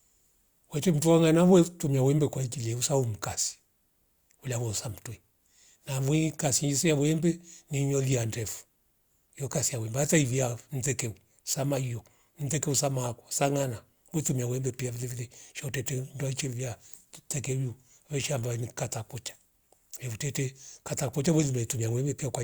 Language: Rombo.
wete mnduwa welanavo weiftumia wembe kwa inkili yeusa au mkasi uliawo samtwe na mvwi kasinzia wembe ni welia ndefu ni ukasi ya wembe hata ivia nvekeu samario nveku usamakwa sangana wetumia wembe pia vilevile shau tete u ndwaichovya tutekenyu maisha ambaya ni kuta kucha hevitete kata kucha welitumia wembe pia